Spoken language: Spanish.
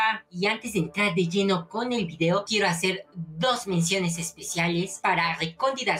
Y antes de entrar de lleno con el video, quiero hacer dos menciones especiales para Recóndidas